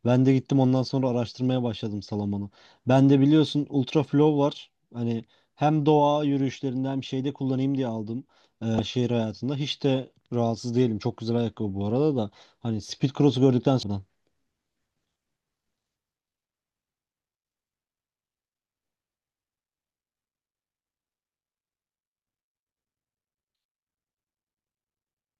Ben de gittim ondan sonra araştırmaya başladım Salomon'u. Ben de biliyorsun Ultra Flow var. Hani hem doğa yürüyüşlerinde hem şeyde kullanayım diye aldım. Ee, şehir hayatında. Hiç de rahatsız değilim. Çok güzel ayakkabı bu arada da. Hani Speed Cross'u gördükten ayakkabıdan.